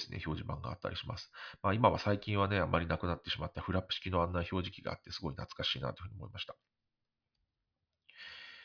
すね、表示板があったりします。まあ、今は最近はね、あまりなくなってしまったフラップ式の案内表示器があって、すごい懐かしいなというふうに思いました。